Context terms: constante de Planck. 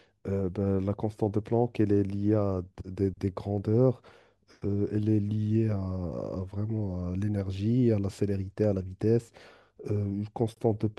Euh, ben, la constante de Planck, elle est liée à d- des, des grandeurs, euh, elle est liée à, à vraiment à l'énergie, à la célérité, à la vitesse. Euh, une constante de